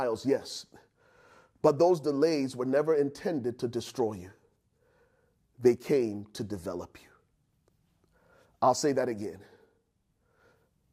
Yes. But those delays were never intended to destroy you. They came to develop you. I'll say that again